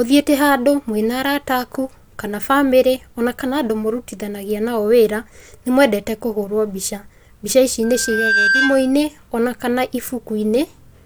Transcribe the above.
Ũthiĩte handũ mwĩna arata aku, kana bamĩrĩ, o na kana andũ mũrutithanagia nao wĩra , nĩmwendete kũhũrwo mbica. Mbica ici nĩciigagwo thimũ-inĩ, o na kana ibuku-inĩ